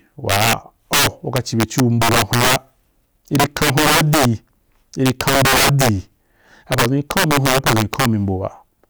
waa au uka ci byeciu hwen ba mbo ba iri kan hween ba dii iri kan mbo ba dii apa dʒun ri kan’u mi hween ba apadʒun ri kan’u mi